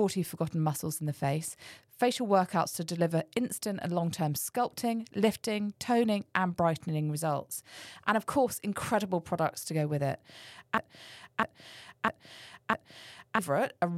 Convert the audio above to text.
40 forgotten muscles in the face, facial workouts to deliver instant and long term sculpting, lifting, toning, and brightening results. And of course, incredible products to go with it. favorite